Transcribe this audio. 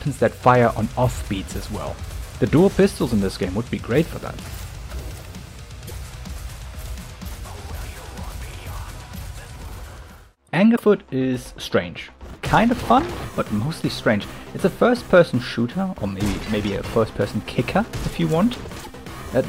that fire on off beats as well. The dual pistols in this game would be great for that. Angerfoot is strange. Kind of fun, but mostly strange. It's a first-person shooter, or maybe maybe a first-person kicker, if you want. That